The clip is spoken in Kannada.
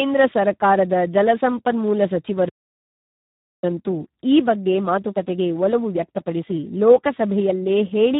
ಕೇಂದ್ರ ಸರಕಾರದ ಜಲಸಂಪನ್ಮೂಲ ಸಚಿವರಂತೂ ಈ ಬಗ್ಗೆ ಮಾತುಕತೆಗೆ ಒಲವು ವ್ಯಕ್ತಪಡಿಸಿ ಲೋಕಸಭೆಯಲ್ಲೇ ಹೇಳಿಕೆ